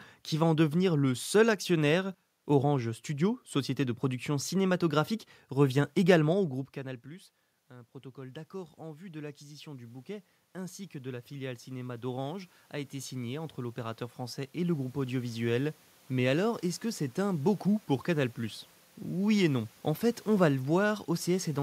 qui va en devenir le seul actionnaire. Orange Studio, société de production cinématographique, revient également au groupe Canal ⁇ Un protocole d'accord en vue de l'acquisition du bouquet ainsi que de la filiale cinéma d'Orange a été signé entre l'opérateur français et le groupe audiovisuel. Mais alors, est-ce que c'est un beaucoup pour Canal ⁇ oui et non. En fait, on va le voir, OCS est dans